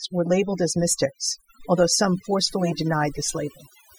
were labeled as mystics, although some forcefully denied this label.